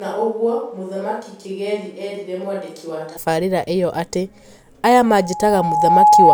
ũgwo, mũthamaki Kigeli erire mwandĩkĩ wa tafarira iyo ati: "Aya manjitaga muthamaki wa